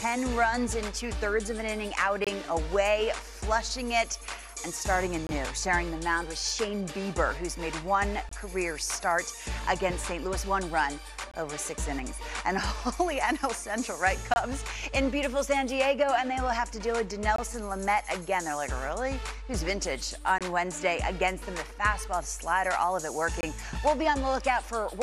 10 runs in two thirds of an inning outing away, flushing it and starting anew, sharing the mound with Shane Bieber, who's made one career start against St. Louis, one run over six innings. And holy NL Central, right, Cubs in beautiful San Diego, and they will have to deal with Dinelson Lamet again. They're like, really? Who's vintage on Wednesday against them? The fastball, slider, all of it working. We'll be on the lookout for